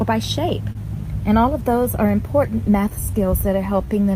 or by shape. And all of those are important math skills that are helping them